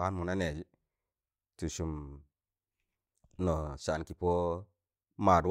ɓaan mọna nẹẹjị tị sụmm no saan kịpọ maadwa